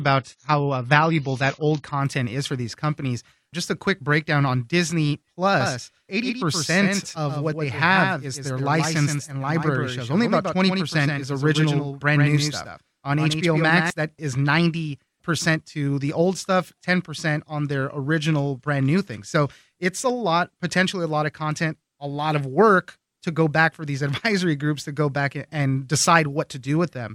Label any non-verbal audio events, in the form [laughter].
about how uh, valuable that old content is for these companies. Just a quick breakdown on Disney Plus 80% of what they have is their licensed and library shows. Only about 20% is original, brand new stuff. On HBO Max, that is 90 percent to the old stuff, 10% on their original brand new thing. So it's a lot, potentially a lot of content, a lot of work to go back for these [laughs] advisory groups to go back and decide what to do with them.